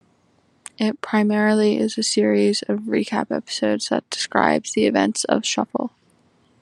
It primarily is a series of recap episodes that describes the events of Shuffle!